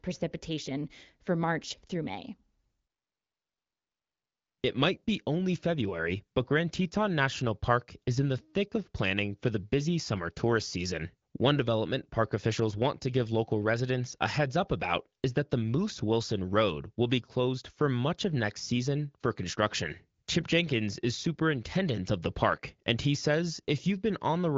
precipitation for March through May. It might be only February, but Grand Teton National Park is in the thick of planning for the busy summer tourist season. One development park officials want to give local residents a heads up about is that the Moose Wilson Road will be closed for much of next season for construction. Chip Jenkins is superintendent of the park, and he says if you've been on the